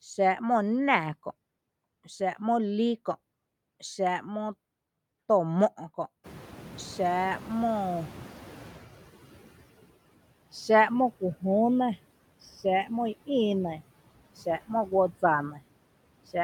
xⱥⱥ’ ´mo nⱥ kö’, xⱥⱥ’ ’mo lí kö’, xⱥⱥ’ ´mo to mo’ kö’, xⱥⱥ’ ´moo xⱥⱥ’ ´mo ku jü ne, xⱥⱥ’ ´mo i ï ne, xⱥⱥ’ ´mo guó dsa ne, xⱥⱥ’